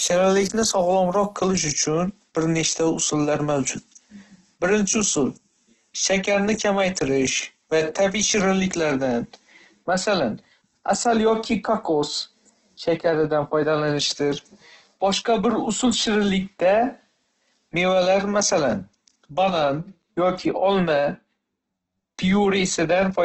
Shirinlikni sog'lomroq qilish uchun bir nechta usullar mavjud. Birinchi usul shakarni kamaytirish va tabiiy shirinliklardan, masalan, asal yoki kokos shakaridan foydalanishdir. Boshqa bir usul shirinlikda mevalar, masalan, banan yoki olma pyuresidan